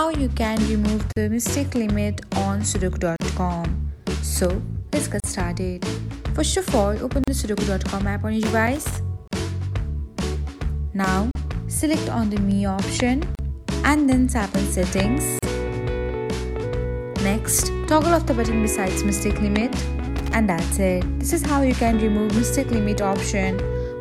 you can remove the mistake limit on sudoku.com. So let's get started. First of all, open the sudoku.com app on your device. Now select on the Me option and then tap on Settings. Next, toggle off the button besides mistake limit and that's it. This is how you can remove mistake limit option